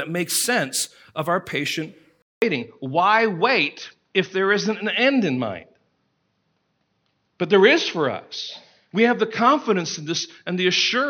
that makes sense of our patient waiting. Why wait if there isn't an end in mind? But there is for us. We have the confidence in this and the assurance